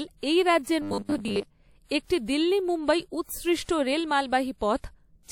এই রাজ্যের মধ্য দিয়ে একটি দিল্লি মুম্বাই উৎসৃষ্ট রেল মালবাহী পথ